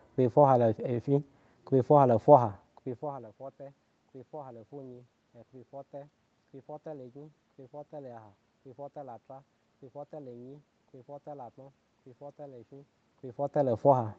Khpoefuha la fin, khpoefuha la fuha, khpoefuhu la fute, khpoefuha la funyi, ekhpoefuta khpoefute la kyin, khpoe fute la ha, khpoe fute la tra, khpoefute la anyi, khpoefuta la tno, khpoefute la tra, khpoefute la anyi, khpoefuta la tno, khpoefute la fin, khpoefute la fuha,